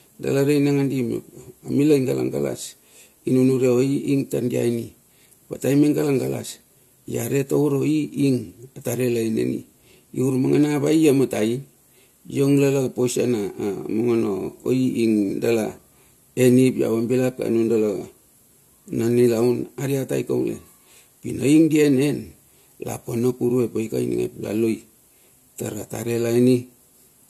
dala rei nangandi mep a mila i gala galas nunure oi ing tar dia eni. Ataem i gala galas, ia re taur oi ing a tare la eneni. I urmanga na vai idatmatai long lala a poisen omanga noi ing dala eni ia vambilane anudala na nilaun aria tai kaule aing di enen la eni.